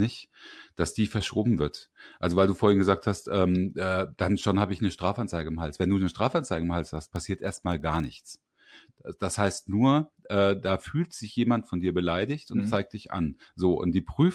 nicht, dass die verschoben wird. Also weil du vorhin gesagt hast, ähm, äh, dann schon habe ich eine Strafanzeige im Hals. Wenn du eine Strafanzeige im Hals hast, passiert erstmal gar nichts. Das heißt nur, äh, da fühlt sich jemand von dir beleidigt und mhm. zeigt dich an. So, und die Prüfung